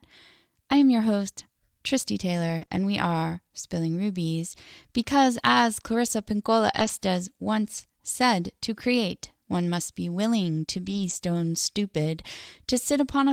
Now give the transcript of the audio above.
I am your host, Tristy Taylor, and we are Spilling Rubies because, as Clarissa Pinkola Estes once said, to create, one must be willing to be stone stupid, to sit upon a